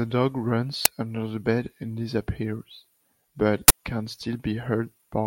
dog runs under the bed and disappears, but can still be heard